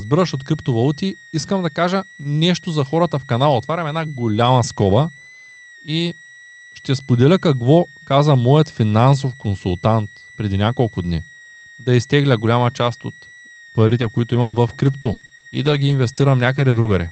разбираш от криптовалути, искам да кажа нещо за хората в канала. Отварям една голяма скоба и ще споделя какво каза моят финансов консултант преди няколко дни. Да изтегля голяма част от парите, които имам в крипто и да ги инвестирам някъде другаре.